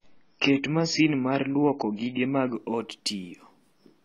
Ket masin mar lwoko mige mag ot tiyo